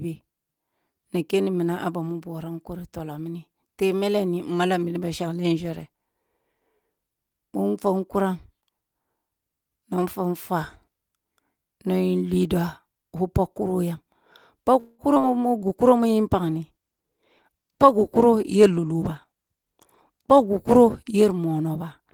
yabe na kam minang a ba mu barah nkewi tolomini tebe mele ni mmalang ba shakli nzhere, ɓoh nfwang nkuran na fwan-fwah na yur lidua wo pagh kuro yam pagh kuroh wo ghu kuroh mu yiring paghni, pagh ghu kuroh ya lullulo ba, pagh ghu kuroh yar mon ba,